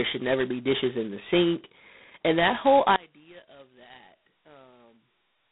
should never be dishes in the sink. And that whole idea of that, um,